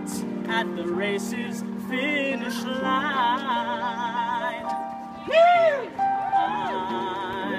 at the race's finish line.